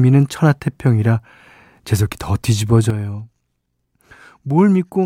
딸내미는 천하태평이라 재석이 더 뒤집어져요. 뭘 믿고